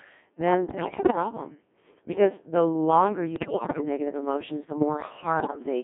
then that's a problem because the longer you hold on to negative emotions, the more harm they